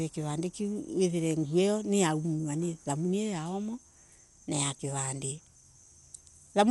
kivande kiu wethera nguo io niyatherua ni thamuni io ya omo na kivande. Thamuni